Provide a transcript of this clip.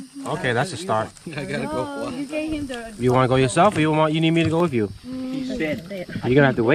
Okay, that's a start. I gotta go You wanna go yourself or you want you need me to go with you? You're gonna have to